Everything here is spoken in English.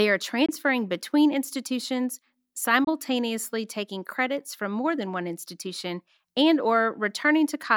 They are transferring between institutions, simultaneously taking credits from more than one institution, and or returning to